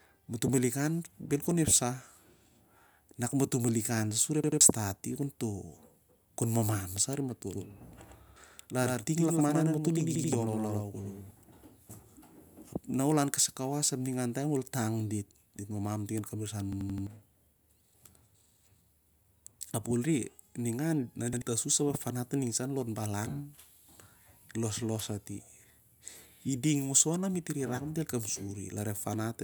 Larting lakman arim matol igiom laulau ko. No ol mailik an kasai kawas lon buibui ap ol tang dit, dit mamam ting an kamrisan malum, ap ol re, ningan dit el asus ap ep fanat a ding sa lon balan i loslos ati. Iding moso na me't rerak el kapsuri larep fanat